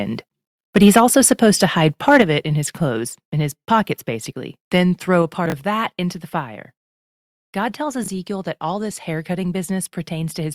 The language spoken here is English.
wind. But he's also supposed to hide part of it in his clothes, in his pockets basically, then throw a part of that into the fire. God tells Ezekiel that all this haircutting business pertains to his